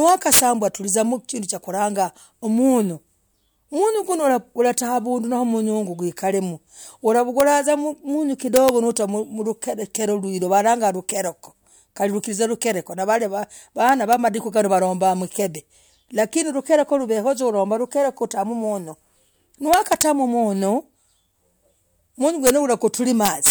zindai.